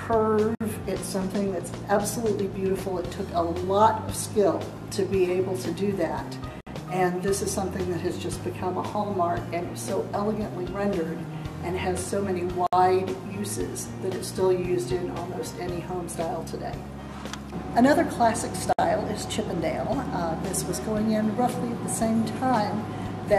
curve. It's something that's absolutely beautiful. It took a lot of skill to be able to do that. And this is something that has just become a hallmark and so elegantly rendered and has so many wide uses that it's still used in almost any home style today. Another classic style is Chippendale. Uh, this was going in roughly at the same time